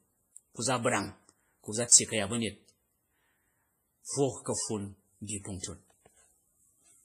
tu za̱ brang ku za̱ tyi ka̱yat ba̱nyet, brwo ka̱pffun byi kpungtun.